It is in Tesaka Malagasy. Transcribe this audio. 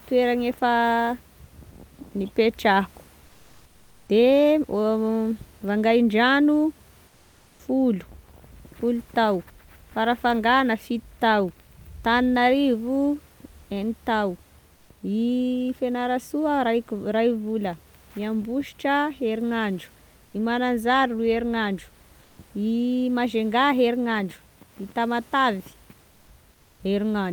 toeragna efa nipetrahako, de o Vangaindrano folo, folo tao, Farafangana fito tao, Tananarivo eny tao, i Fianarasoa raiky vo- ray vola, i Ambositra herignandro, i Mananjary roy herignandro, i Majunga herignandro, i Tamatavy herignandro.